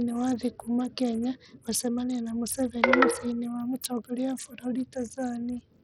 thĩiniĩ wa thĩ kuuma Kenya gũcemania na Mũceveni mũciĩ -inĩ wa mũtongoria wa bũrũri Tanzania.